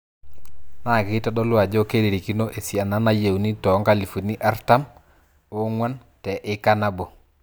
Naa keitodolu ajo keiririkino esiana nayieuni oo nkalifuni artam oong'wan te ika nabo.